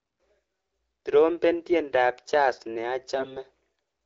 Trompen tyendap Jazz neachame.